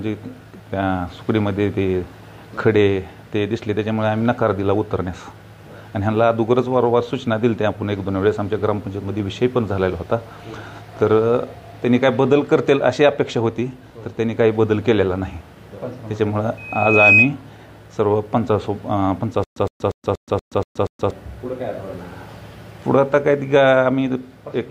म्हणजे त्या सुकडीमध्ये ते खडे ते दिसले त्याच्यामुळे आम्ही नकार दिला उतरण्यास आणि ह्यांना अगोदरच वारंवार सूचना दिली ते आपण एक दोन वेळेस आमच्या ग्रामपंचायतमध्ये विषय पण झालेला होता तर त्यांनी काय बदल करतील अशी अपेक्षा होती तर त्यांनी काही बदल केलेला नाही त्याच्यामुळं आज आम्ही सर्व पंचासो पंचासमोर पुढं आता काय ती आम्ही एक